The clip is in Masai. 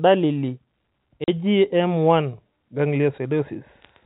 dalili e GM1 gangliosidosis?